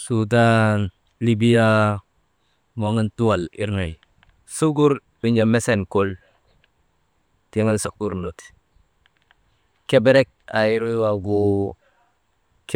suudan, liyaa waŋ an duwal irnu wi, sugur nu jaa mesen kol tiŋ an sugur nu ti, keberek aa irik waagu,